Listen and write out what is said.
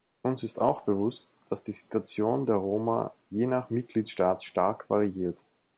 Uns ist auch bewusst, dass die Situation der Roma je nach Mitgliedstaat stark variiert.